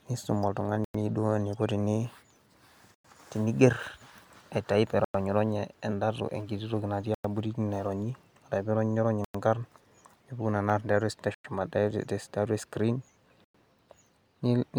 nisum oltung'ani eniko teniger, aironyirony enkiti toki na, natii tiabori naa ore ake pee irony nitau inkarn